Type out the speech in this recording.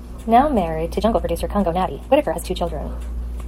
Now married to jungle producer Congo Natty, Whittaker has two children.